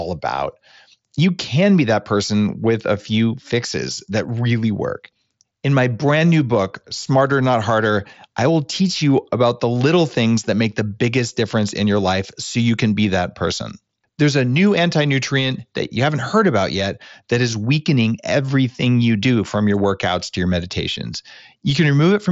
about. You can be that person with a few fixes that really work. In my brand new book, Smarter Not Harder, I will teach you about the little things that make the biggest difference in your life so you can be that person there's a new anti nutrient that you haven't heard about yet that is weakening everything you do from your workouts to your meditations. You can remove it from